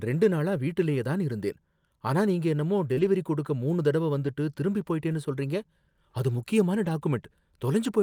ரெண்டு நாளா வீட்டுலயே தான் இருந்தேன், ஆனா நீங்க என்னமோ டெலிவெரி கொடுக்க மூணு தடவ வந்துட்டு திரும்பி போயிட்டேன்னு சொல்றீங்க, அது முக்கியமான டாக்குமெண்ட், தொலைஞ்சு